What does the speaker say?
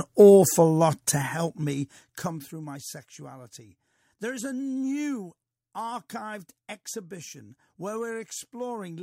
awful lot to help me come through my sexuality. There is a new archived exhibition where we're exploring